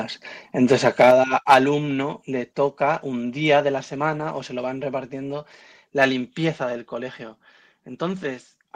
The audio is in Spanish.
Entonces a cada alumno le toca un día de la semana o se lo van repartiendo la limpieza del colegio. Entonces, a